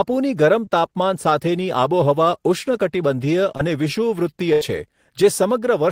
ટાપુની ગરમ તાપમાન સાથેની આબોહવા ઉષ્ણકટિબંધીય અને વિષુવવૃત્તીય છે, જે સમગ્ર